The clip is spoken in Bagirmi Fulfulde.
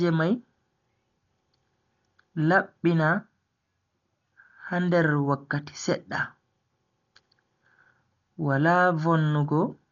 mai labbina ha nder wakkati sedda wala vonnugo